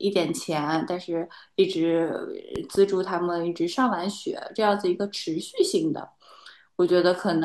一点钱，但是一直呃资助他们一直上完学，这样子一个持续性的，我觉得可能